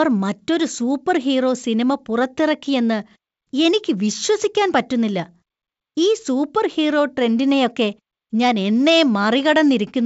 മറ്റൊരു സൂപ്പർഹീറോ സിനിമ പുറത്തിറക്കിയെന്ന് എനിക്ക് വിശ്വസിക്കാൻ പറ്റുന്നില്ല . ഈ സൂപ്പർഹീറോ ട്രെൻഡിനെയൊക്കെ ഞാൻ എന്നേ മറികടന്നിരിക്കുന്നതാ